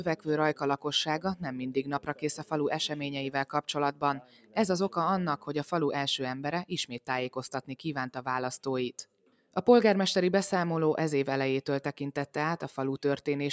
növekvő rajka lakossága nem mindig kész a falu eseményeivel kapcsolatban. Ez az oka annak, hogy a falu első embere ismét tájékoztatni kívánta választóit. A polgármesteri beszámoló ez év elejétől tekintette át a falu történéseit,